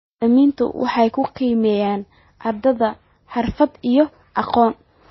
Macallimiintu waxay ku qalabeeyeen ardayda xirfado iyo aqoon.